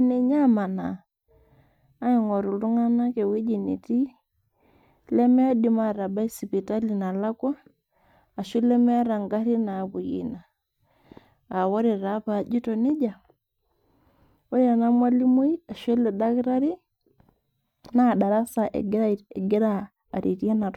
too garin enyee amanaa aing'oru iltung'ana ewueji netii limidim atabai sipitali nalakua ashu lemetaa garin napuoyie ena AA ore taa peyie ajoito nejia ore ena malimuni ashu ele dakitari naa daras egira aretii ena